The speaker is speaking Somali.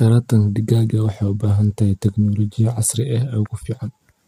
Taranta digaaga waxay u baahan tahay tignoolajiyada casriga ah ee ugu fiican.